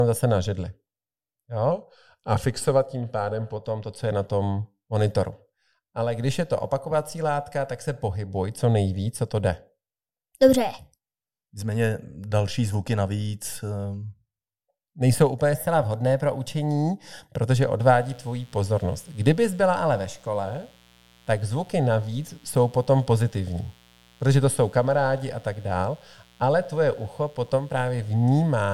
zase na židli. Jo? A fixovat tím pádem potom to, co je na tom monitoru. Ale když je to opakovací látka, tak se pohybuj co nejvíc, co to jde. Dobře. Nicméně další zvuky navíc, eh, nejsou úplně zcela vhodné pro učení, protože odvádí tvoji pozornost. Kdybys byla ale ve škole, tak zvuky navíc jsou potom pozitivní, protože to jsou kamarádi a tak dál, ale tvoje ucho potom právě vnímá